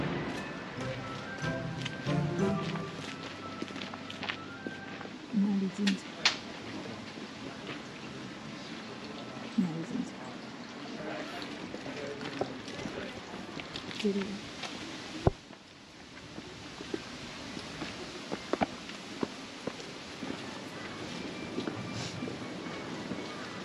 けるこ